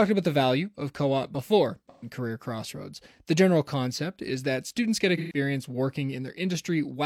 about the value of co op before Career Crossroads. The general concept is that students get experience working in their industry while